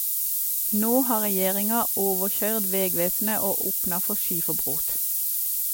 Nå har regjeringa overkøyrd vegvesenet og opna for skiferbrot.